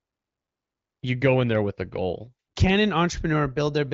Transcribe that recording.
you go in there with a goal can an entrepreneur build their